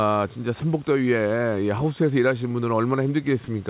아, 진짜 삼복더위에 예, 하우스에서 일하시는 분들은 얼마나 힘들겠습니까?